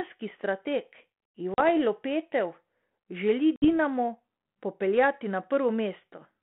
strateg Ivajlo Petev želi Dinamo popeljati na prvo mesto.